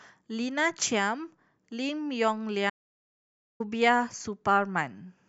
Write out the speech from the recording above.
Lina Chiam Lim Yong Liang Rubiah Suparman